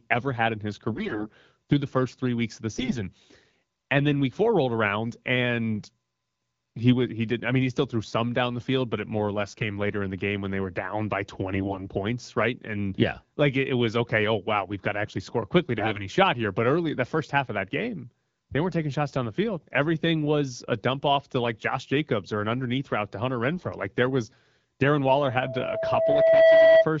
ever had in his career through the first three weeks of the season. And then week four rolled around and he was he did I mean he still threw some down the field, but it more or less came later in the game when they were down by 21 points, right? And yeah, like it, it was okay. Oh wow, we've got to actually score quickly to have any shot here. But early the first half of that game, they weren't taking shots down the field. Everything was a dump off to like Josh Jacobs or an underneath route to Hunter Renfrow. Like there was Darren Waller had a couple of catches in the first